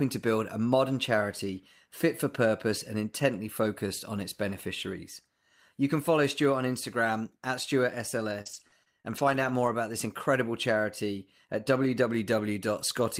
to build a modern charity fit for purpose and intently focused on its beneficiaries. You can follow Stuart on Instagram at StuartSLS and find out more about this incredible charity at